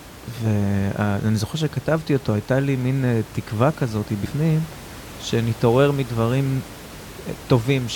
ואני זוכר שכתבתי אותו, הייתה לי מין אה, תקווה כזאת בפנים, שנתעורר מדברים טובים